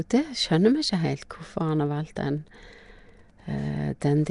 Og det skjønner vi ikke heilt, hvorfor han har valgt den den